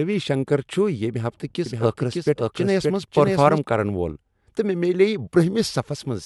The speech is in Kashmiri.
روی شنکر چھ ییٚمہ ہفتہٕ کس ٲخرس پیٹھ چنے یس منز پرفارم کرن وول تہٕ مےٚ میلییہ برونہمس صفس منز